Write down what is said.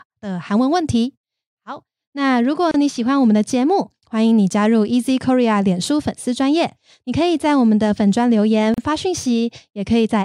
的韩文问题。好，那如果你喜欢我们的节目。欢迎你加入 Easy Korea 脸书粉丝专业，你可以在我们的粉专留言发讯息，也可以在